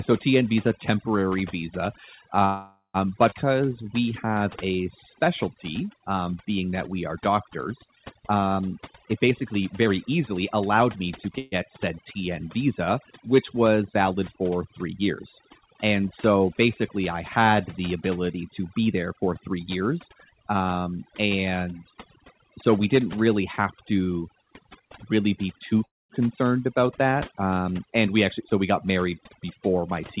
So TN visa, temporary visa, um, but because we have a specialty, um, being that we are doctors. Um, it basically very easily allowed me to get said TN visa, which was valid for three years. And so basically, I had the ability to be there for three years. Um, and so we didn't really have to really be too concerned about that. Um, and we actually, so we got married before my